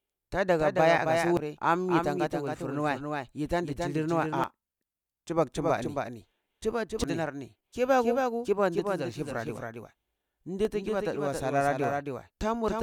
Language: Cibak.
tar daga baya aga si am yatan ngati wulturn wəi, yitan ndi judir ni wəi ah chubok chimba ani chibok ni kibaku di tia hivur adiwei ndi sa lar adiwe tamur